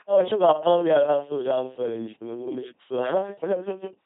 Ama çok aptal bir yerden soracağımı söylemiştim. Bunun için kusura bakma.